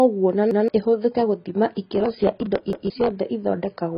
ũguo na no ĩhũthĩke gũthima ikĩro cia indo irĩa ciothe ithondekagwo